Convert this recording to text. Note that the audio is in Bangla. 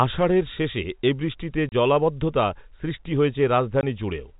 আষাঢ়ের শেষে এ বৃষ্টিতে জলাবদ্ধতা সৃষ্টি হয়েছে রাজধানীজুড়ে